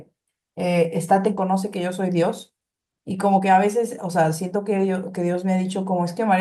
eh, estate conoce que yo soy Dios. Y como que a veces, o sea, siento que, yo- que Dios me ha dicho, como es que